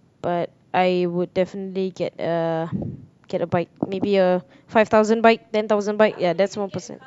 but I would definitely get a get a bike maybe a five thousand bike ten thousand bike ya that's one percent